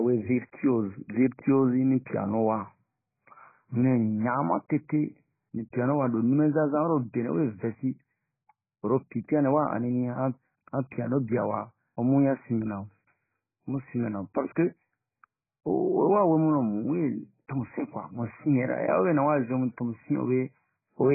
we virtiose virtiose zi ni piano wa nunɛ ɲa'a ma tete ni piano wa lo nubɛza zan'aro benɛ we vɛsi oro pipianɛ nɛ wa aninia an piano bia wa omuya sin mɛna mu sin mɛna mu passeke oyi wa wemuno muwe mu se kua mu sin yɛrɛ ɛ obe nɛ wa jouer mu tomu sin obe obe